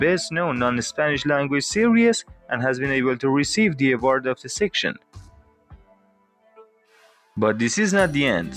best known non-Spanish language series and has been able to receive the award of the section. But this is not the end.